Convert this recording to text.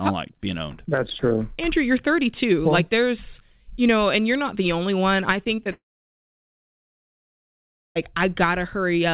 don't How, like being owned. That's true. Andrew, you're 32. Well, like, there's, you know, and you're not the only one. I think that I gotta hurry